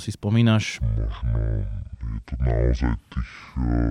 si spomínaš, možno je to naozaj tých 6